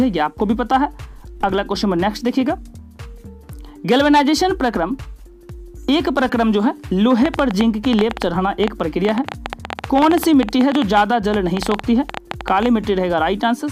है ये आपको भी पता है अगला क्वेश्चन नंबर नेक्स्ट देखिएगा गेलवेनाइजेशन प्रक्रम एक प्रक्रम जो है लोहे पर जिंक की लेप चढ़ाना एक प्रक्रिया है कौन सी मिट्टी है जो ज़्यादा जल नहीं सोखती है काली मिट्टी रहेगा राइट